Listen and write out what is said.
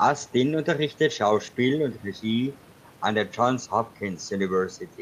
Astin unterrichtet Schauspiel und Regie an der Johns Hopkins University.